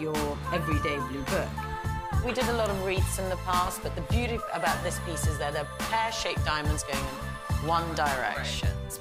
your everyday blue book. We did a lot of wreaths in the past, but the beauty about this piece is that they're pear-shaped diamonds going in one direction. Right.